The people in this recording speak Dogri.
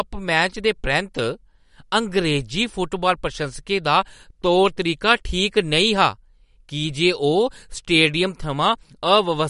कप मैच दे परैंत्त अंग्रेज़ी फुटबाल प्रशंसकें दा तौर तरीका ठीक नेईं हा की जे ओह् स्टेडियम थमां अव्यवस्थत